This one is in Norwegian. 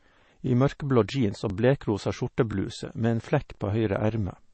I mørkeblå jeans og blekrosa skjortebluse, med en flekk på høyre erme.